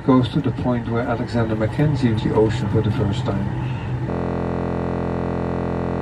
goes to the point where Alexander Mackenzie the ocean for the first time, by